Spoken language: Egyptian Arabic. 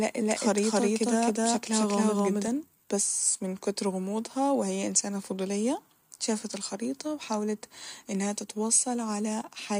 لقت خريطة كده شكلها غامض جدا بس من كتر غموضها وهي انسانة فضولية ، شافت الخريطة وحاولت انها تتوصل على حاجة